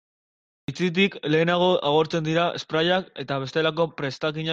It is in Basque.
aitzitik, lehenago agortzen dira sprayak eta bestelako prestakinak